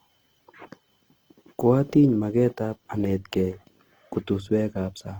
Kwatiny maget ap anetkei kutuswek ap sang'.